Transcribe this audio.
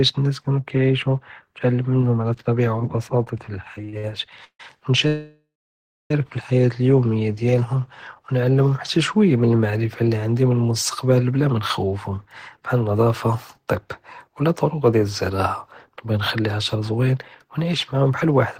הנאס קאנו כיעישו נתעלם מהום עלא אלטביעה ואלבסاطة דיעל אלחייאה כנשרק פאלחייאה אליומיה דיעלם ו נעלם הום חתי שווי אלמאלמע'רה לי ענדי מן אלמוסטקבל בלא מנח'וופהום בחר אלנזאפה אלטב ולא טורוק דיעל אלזרעה נבג'י נחליה שה'ר זוין ו נעיש מעאיהם בחר ואחד